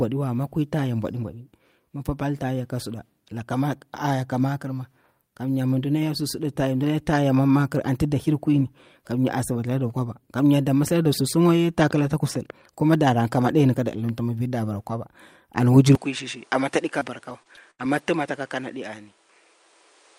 bwaɗiwa ammai kwui shishi ta ya'a bwaɗi ɓwaɗi, mafa pol ta ya'a ka suɗa, lakama aya'a ka makir ma, kam nya mi naki ya'a ka suɗu suɗu, ka mammakiranti da bir kwui ni, kam nya a siva leɗa kwaba, kamnya da masa lada susum waye kamnya da kila ata kusul, kuma dana ka'a maɗayar ni kada ɗilibta mi vir nati da bara kwaba, an wujirmir kwui shi shi. amma tsa ɗeka barkawa, amma a tima tsaka kanaɗi ani.